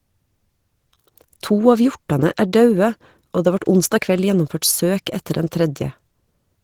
To av hjortane er daude, og det vart onsdag kveld gjennomført søk etter den tredje.